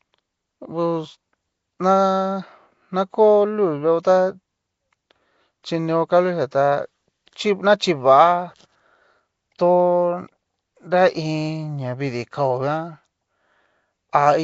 do na ko luz véeo tá chineo cable xia tá chi nachiváa, to nra iin ñavidii kao nguan ha